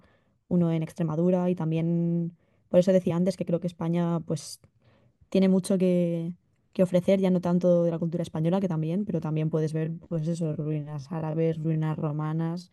uno en Extremadura y también, por eso decía antes que creo que España pues tiene mucho que, que ofrecer, ya no tanto de la cultura española que también, pero también puedes ver pues eso, ruinas árabes, ruinas romanas